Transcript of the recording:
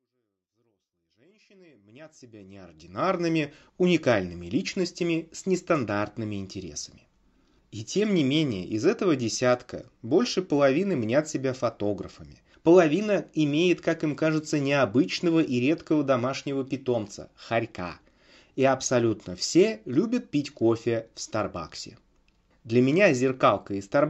уже взрослые женщины, мнят себя неординарными, уникальными личностями с нестандартными интересами. И тем не менее, из этого десятка больше половины мнят себя фотографами. Половина имеет, как им кажется, необычного и редкого домашнего питомца – хорька – и абсолютно все любят пить кофе в Старбаксе. Для меня зеркалка и